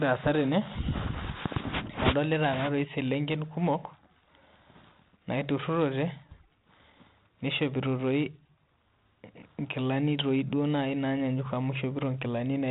asaa tene adolita eselenken kumok naitururote naishopito nkilani doi naaji nanyanyuk amu eshopoto nkilani